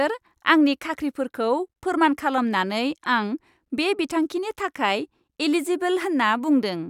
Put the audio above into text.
आंनि खाख्रिफोरखौ फोरमान खालामनानै आं बे बिथांखिनि थाखाय एलिजिबोल होन्ना बुंदों।